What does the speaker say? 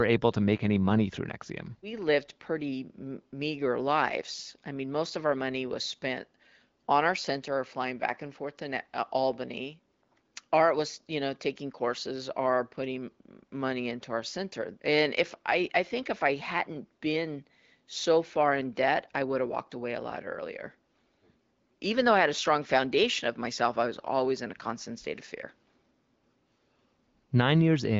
able to make any money through NXIVM. We lived pretty m- meager lives. I mean, most of our money was spent on our center or flying back and forth to ne- uh, Albany, or it was, you know, taking courses or putting money into our center. And if I, I think if I hadn't been so far in debt, I would have walked away a lot earlier. Even though I had a strong foundation of myself, I was always in a constant state of fear. Nine years